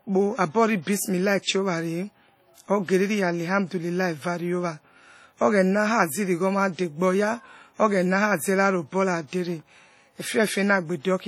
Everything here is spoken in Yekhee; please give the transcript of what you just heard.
abri biomillah vare owe oghena khazerirobara dere efe efe nagbede